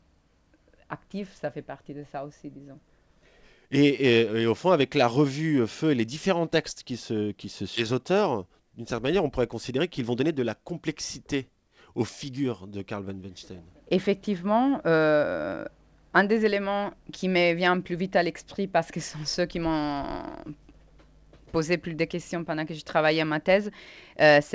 actif, ça fait partie de ça aussi, disons. Et, au fond, avec la revue Feu et les différents textes qui se, qui se les auteurs, d'une certaine manière, on pourrait considérer qu'ils vont donner de la complexité aux figures de Karl von Weinstein. Effectivement, euh, un des éléments qui me vient plus vite à l'esprit, parce que ce sont ceux qui m'ont posé plus de questions pendant que je travaillais à ma thèse, euh,